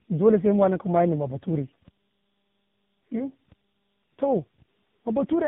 dole sai mu walankau nu'yann nauuma bature toh ma bature